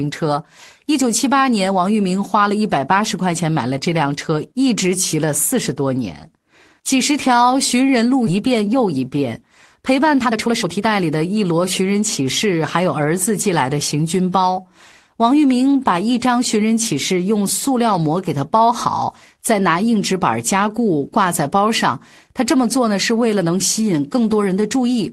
车。一九七八年，王玉明花了一百八十块钱买了这辆车，一直骑了四十多年。几十条寻人路一遍又一遍。陪伴他的除了手提袋里的一摞寻人启事，还有儿子寄来的行军包。王玉明把一张寻人启事用塑料膜给他包好。再拿硬纸板加固，挂在包上。他这么做呢，是为了能吸引更多人的注意，